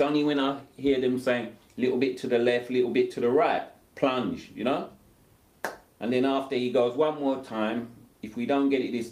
only when I hear them saying, little bit to the left, little bit to the right, plunge, you know? And then after he goes one more time, if we don't get it this